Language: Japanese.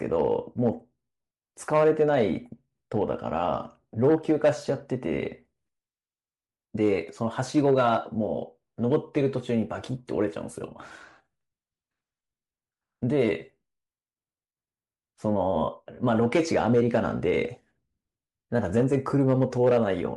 けど、もう使われてない塔だから、老朽化しちゃってて、で、そのはしごがもう登ってる途中にバキって折れちゃうんですよ。で、その、まあ、ロケ地がアメリカなんで、なんか全然車も通らないよう